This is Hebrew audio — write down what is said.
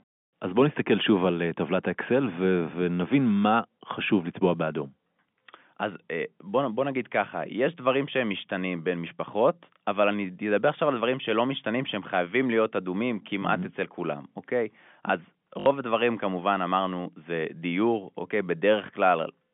אז בואו נסתכל שוב על אה, טבלת האקסל ו- ונבין מה חשוב לצבוע באדום. אז אה, בוא, בוא נגיד ככה, יש דברים שהם משתנים בין משפחות, אבל אני אדבר עכשיו על דברים שלא משתנים, שהם חייבים להיות אדומים כמעט mm-hmm. אצל כולם, אוקיי? אז רוב הדברים כמובן אמרנו זה דיור, אוקיי? בדרך כלל